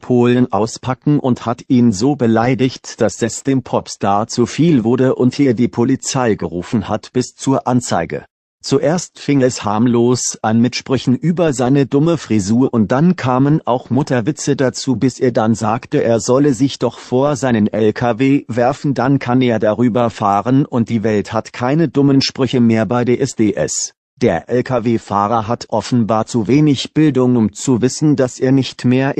Polen auspacken und hat ihn so beleidigt, dass es dem Popstar zu viel wurde und er die Polizei gerufen hat bis zur Anzeige. Zuerst fing es harmlos an mit Sprüchen über seine dumme Frisur und dann kamen auch Mutterwitze dazu bis er dann sagte er solle sich doch vor seinen LKW werfen dann kann er darüber fahren und die Welt hat keine dummen Sprüche mehr bei DSDS. Der Lkw-Fahrer hat offenbar zu wenig Bildung um zu wissen, dass er nicht mehr